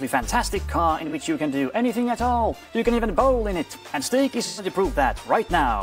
fantastic car in which you can do anything at all. You can even bowl in it. And Stik is to prove that right now.